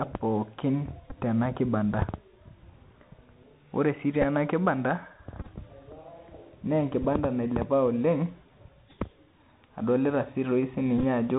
pookin tena kibanda ore sii toi ena kibanda naa e kibanda nailepa oleng' adolita sii toi ajo